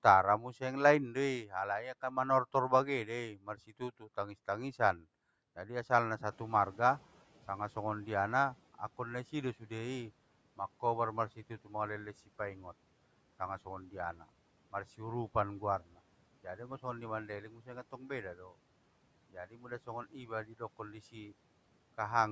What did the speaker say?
parutara museng lain dei, alai aka manortor bagendei, marsitutu tangis tangisan, jadi! Asalna satu marga sanga songondiana, angkon naisi do sudei i markobar marsitutu mangehen sipaingon sanga songondiana, marsiurupan goarna. Jadi anggo songon di mandailing muse attong beda do, jadi mula songon iba didokkon isi, kahanggi